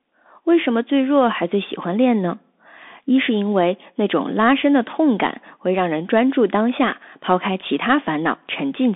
为什么最弱还最喜欢练呢？一是因为那种拉伸的痛感会让人专注当下，抛开其他烦恼，沉浸